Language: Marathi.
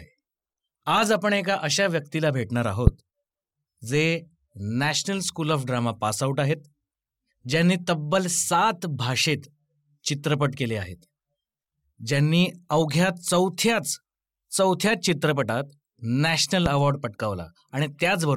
आज आपण एका अशा व्यक्तीला भेटणार आहोत जे National School of Drama pass out आहेत ज्यांनी तब्बल सात भाषेत चित्रपट केले आहेत ज्यांनी अवघ्या चौथ्याच चौथ्याच चित्रपटात नॅशनल अवॉर्ड पटकावला आणि त्याचबरोबर